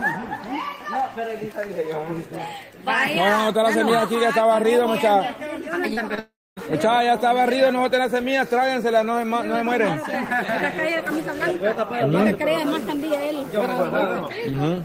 No, no está la semilla aquí, ya está barrido, muchachos. Muchachos, ya está barrido, no boten la semilla tráigansela, no, no se mueren. No le creas más él.